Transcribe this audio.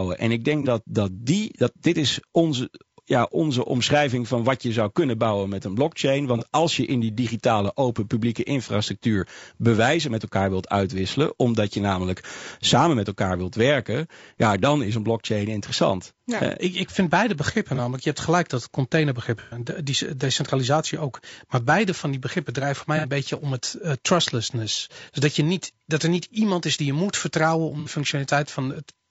bouwen. En ik denk dat, dat die, dat dit is onze, ja, onze omschrijving van wat je zou kunnen bouwen met een blockchain. Want als je in die digitale open publieke infrastructuur bewijzen met elkaar wilt uitwisselen, omdat je namelijk samen met elkaar wilt werken, ja, dan is een blockchain interessant. Eh, ik, ik vind beide begrippen namelijk, je hebt gelijk dat het containerbegrippen die decentralisatie ook. Maar beide van die begrippen drijven voor mij beetje om het eh, trustlessness. Dus dat, je niet, dat er niet iemand is die je moet vertrouwen om functionaliteit van het